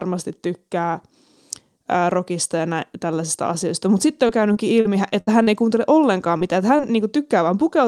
varmasti tykkää ää, rokista ja nä- tällaisista asioista, mutta sitten on käynytkin ilmi, että hän ei kuuntele ollenkaan mitään, että hän niin kuin, tykkää vain pukeutua